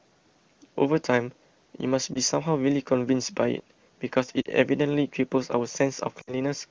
over time we must somehow really convinced by it because it evidently cripples our sense of cleanliness